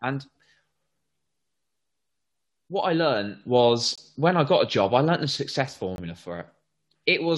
And what I learned was when I got a job, I learned the success formula for it. It